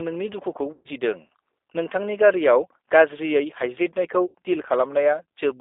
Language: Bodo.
नोंनि दुखुखौ बुजिदों। नोंथांनि गारिआव गाज्रियै हायज्रिदनायखौ डिल खालामनाया